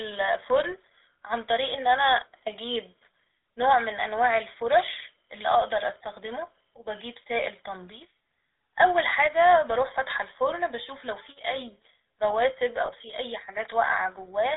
ال فرن عن طريق إن أنا أجيب نوع من أنواع الفرش الل أقدر استخدمه وبجيب سائل تنضيف ، أول حاجة بروح فاتحه الفرن بشوف لو في أي رواسب أو في أي حاجات واقعة جواه